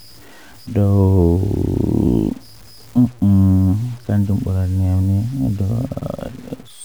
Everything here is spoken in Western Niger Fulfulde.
tawti laawol, jeyaaɓe e waɗtude caɗeele. Ko tawa warti ɓe heɓata moƴƴi e